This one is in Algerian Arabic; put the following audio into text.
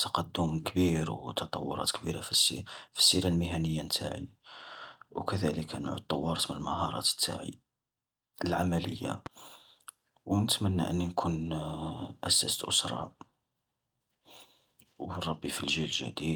تقدم كبير وتطورات كبيرة في السي-في السيرة المهنية نتاعي، وكذلك نعود طورت من المهارات نتاعي العملية. ونتمنى أني نكون أسست أسرة، ونربي في الجيل الجديد،